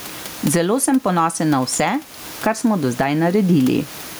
Zelo sem ponosen na vse, kar smo do zdaj naredili.